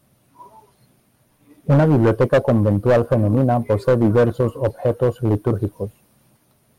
Una biblioteca conventual femenina posee diversos objetos litúrgicos.